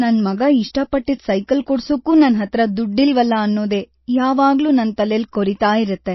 ನನ್‌ ಮಗ ಇಷ್ಟಪಟ್ಟಿದ್ ಸೈಕಲ್‌ ಕೊಡ್ಸಕ್ಕೂ ನನ್ಹತ್ರ ದುಡ್ಡಿಲ್ವಲ ಅನ್ನೋದೇ ಯಾವಾಗ್ಲೂ ನನ್‌ ತಲೆಲ್ ಕೊರೀತಾ ಇರತ್ತೆ.